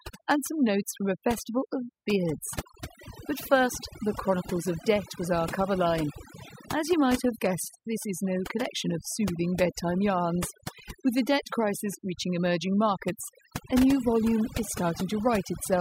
and some notes from a festival of beards. But first, The Chronicles of Debt was our cover line. As you might have guessed, this is no collection of soothing bedtime yarns. With the debt crisis reaching emerging markets, a new volume is starting to write itself,